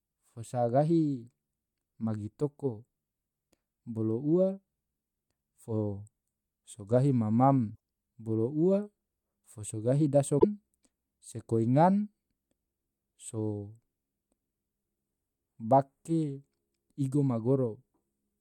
sagahi magi toko bolo ua fo sogahi ma mam bolo ua fosogahi daso se koi ngan so bake igo magoro.